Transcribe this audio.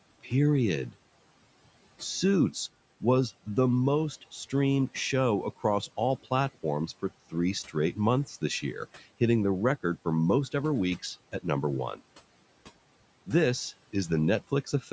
period. Suits was the most streamed show across all platforms for three straight months this year, hitting the record for most ever weeks at number one. This is the Netflix